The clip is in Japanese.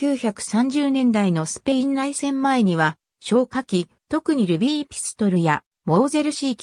1930年代のスペイン内戦前には、消火器、特にルビーピストルやモーゼル